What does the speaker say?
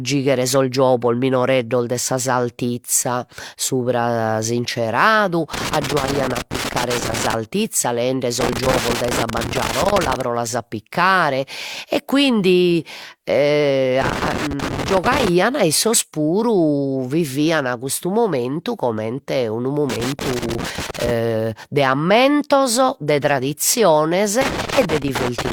giugher sos giogos minoreddos de sa sartizza subra s'incheradu, aggiuaian a appiccare sa sartizza lênde sos giogos dai sa bangiarola pro las appiccare e quindi a giogaian e issos puru vivian custu momentu comente unu momentu e de ammentos, de tradiziones e de divertimentu.